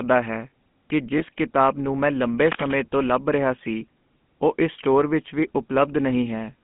ਕਰਦਾ ਹੈ ਕਿ ਜਿਸ ਕਿਤਾਬ ਨੂੰ ਮੈਂ ਲੰਬੇ ਸਮੇਂ ਤੋਂ ਲੱਭ ਰਿਹਾ ਸੀ ਉਹ ਇਸ ਸਟੋਰ ਵਿੱਚ ਵੀ ਉਪਲਬਧ ਨਹੀਂ ਹੈ।